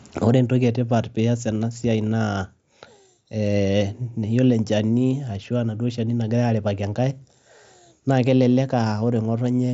Ore entoki etipat pias enasiai naa, niyiolo enchani ashu enaduo shani nagirai aripaki enkae, na kelelek ah ore ng'otonye